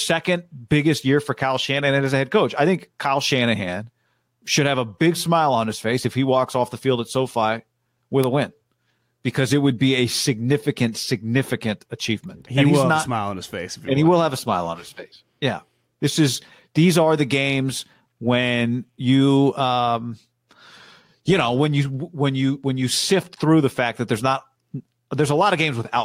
second biggest year for Kyle Shanahan as a head coach. I think Kyle Shanahan should have a big smile on his face if he walks off the field at SoFi with a win because it would be a significant, significant achievement. He and will not, smile on his face. and want. he will have a smile on his face. Yeah. This is, these are the games when you, um, you know, when you, when you, when you sift through the fact that there's not, there's a lot of games without